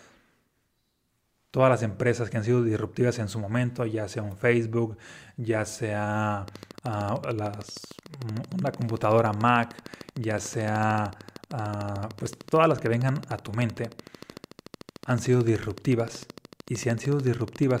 todas las empresas que han sido disruptivas en su momento, ya sea un Facebook, ya sea ah, mm, una computadora Mac, ya sea ah, pues todas las que vengan a tu mente, han sido disruptivas. Y si han sido disruptivas